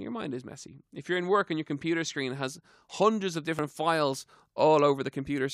mind is messy. If you're in work and your computer screen has hundreds of different files all over the computer